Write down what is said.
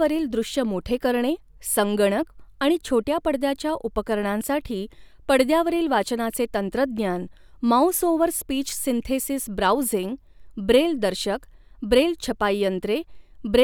दृश्य मोठे करणे, संगणक आणि छोट्या पडद्याच्या उपकरणांसाठी पडद्यावरील वाचनाचे तंत्रज्ञान, mouse over speech synthesis browsing, Braille दर्शक, ब्रेल छपाईयंत्रे, ब्रेल